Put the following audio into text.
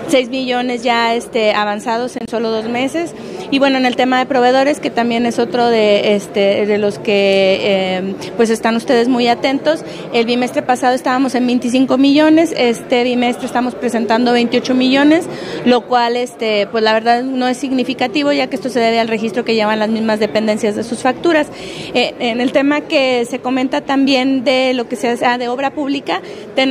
6 millones ya este, avanzados solo dos meses. Y bueno, en el tema de proveedores, que también es otro de, este, de los que em, pues están ustedes muy atentos, el bimestre pasado estábamos en 25 millones, este bimestre estamos presentando 28 millones, lo cual este, pues la verdad no es significativo ya que esto se debe al registro que llevan las mismas dependencias de sus facturas. Eh, en el tema que se comenta también de lo que se hace de obra pública,